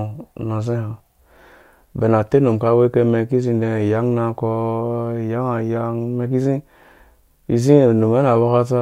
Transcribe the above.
na zɛha ben atenum ba weke mɛn kizi nu mɛnaghokatsa